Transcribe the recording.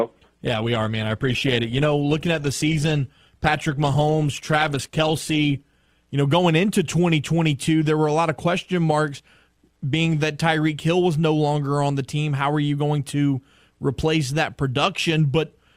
well. Yeah, we are, man. I appreciate it. You know, looking at the season, Patrick Mahomes, Travis Kelce, you know, going into 2022, there were a lot of question marks, being that Tyreek Hill was no longer on the team. How are you going to replace that production? But